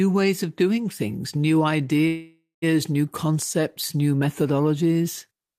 ways of doing things, new ideas, new concepts, new methodologies.